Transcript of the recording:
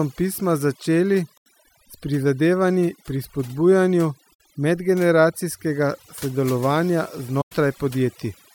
pisma začeli s prizadevanji pri spodbujanju medgeneracijskega sodelovanja znotraj podjetij.